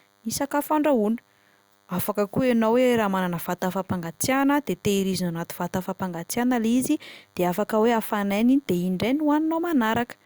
ny sakafo handrahoina, afaka koa ianao hoe raha manana vata fampangatsiahana de tehirizina ao anaty vata fampangatsiahana le izy de afaka hoe afanaina iny de iny indray no hohaninao manaraka,